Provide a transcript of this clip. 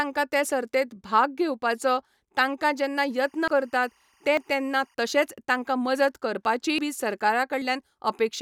तांकां ते सर्तेंत भाग घेवपाचो तांकां जेन्ना यत्न करतात ते तेन्ना तशेंच तांकां मजत करपाचीय बी सरकारा कडल्यान अपेक्षा